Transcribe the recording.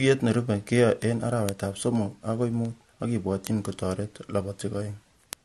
Tuiyet nerube keai eng arawetab somok akoi mut akibwotchin kotaret lapatik eng